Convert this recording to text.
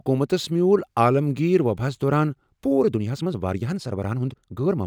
حکومتس میوٗل عالمگیر وباہس دوران پورٕ دنیاہس منز واریاہن سربراہن ہنٛد غٲر